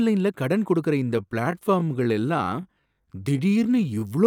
ஆன்லைன்ல கடன் கொடுக்கற இந்த பிளாட்ஃபார்ம்கள் எல்லாம் திடீர்னு இவ்ளோ